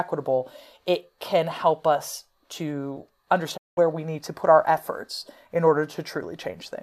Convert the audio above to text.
equitable, it can help us to understand where we need to put our efforts in order to truly change